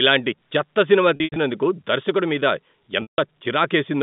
ఇలాంటి చెత్త సినిమా తీసినందుకు దర్శకుడి మీద చిరాకేసిందో.